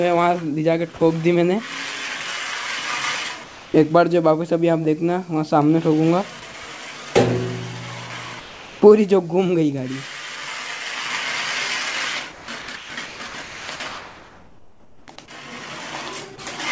है वहाँ ले जाके ठोक दी मैंने एक बार जो वापस अभी आप देखना वहाँ सामने ठोकूँगा पूरी जो घूम गई गाड़ी